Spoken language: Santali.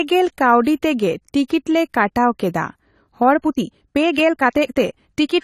ᱜᱮᱞ ᱠᱟᱣᱰᱤ ᱛᱮᱜᱮ ᱴᱤᱠᱤᱛᱞᱮ ᱠᱟᱴᱟᱣ ᱠᱮᱫᱟ ᱦᱚᱲᱯᱩᱛᱤ ᱯᱮ ᱜᱮᱞ ᱠᱟᱛᱮᱜ ᱛᱮ ᱴᱤᱠᱤᱛ